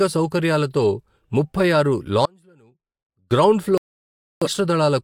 సౌకర్యాలతో ముప్పై ఆరు గ్రౌండ్ ఫ్లోర్లో రాష్ట్ర దళాలకు